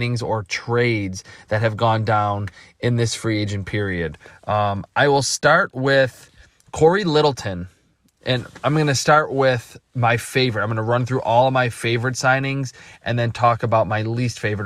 or trades that have gone down in this free agent period. Um, I will start with Corey Littleton, and I'm going to start with my favorite. I'm going to run through all of my favorite signings and then talk about my least favorite